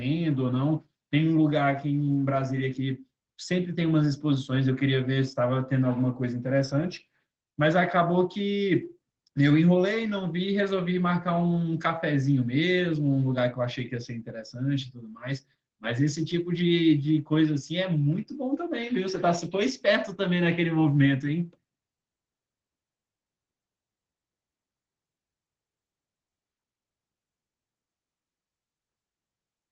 tendo ou não. Tem um lugar aqui em Brasília que sempre tem umas exposições, eu queria ver se estava tendo alguma coisa interessante, mas acabou que eu enrolei, não vi, resolvi marcar um cafezinho mesmo, um lugar que eu achei que ia ser interessante e tudo mais. Mas esse tipo de, de coisa assim é muito bom também, viu? Você tá, você foi esperto também naquele movimento, hein?